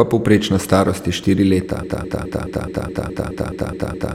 povprečna starost je štiri leta,